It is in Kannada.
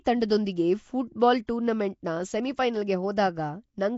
ತಂಡದೊಂದಿಗೆ ಫುಟ್ಬಾಲ್ ಟೂರ್ನಮೆಂಟ್‌ನ ಸೆಮಿಫೈನಲ್ಗೆ ಹೋದಾಗ್ ನಂಗ್